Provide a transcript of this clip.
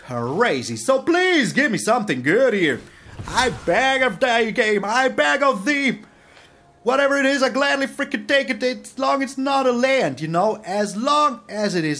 crazy. So please give me something good here. I beg of thy game. I beg of thee. Whatever it is, I gladly freaking take it as long as it's not a land, you know? As long as it is